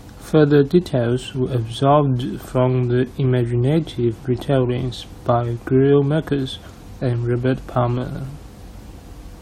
Further details were absorbed from the imaginative retellings by Greil Marcus and Robert Palmer.